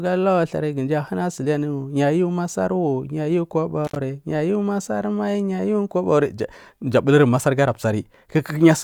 alawa athlari ma mdugu yu masar aptsari yayu masar mai yayu kobori yayu masar mol yayu kobori mji abulinn masar ga alaruptsari kuku yu